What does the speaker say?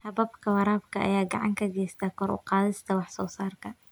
Hababka waraabka ayaa gacan ka geysta kor u qaadista wax soo saarka.